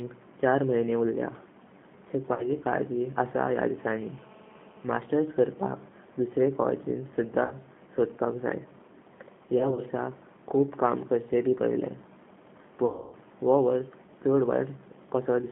चार महीने उरल्यां। शिकपाची जर्जि आसा या दिसाणि। मास्टर'स кўर्पाक दुसरे कॉलेज सुद्धा सोडपाक जाई। या वर्ष खूप काम करचेंभी पडलें। पण वोह वर्ष चड वाईत कशे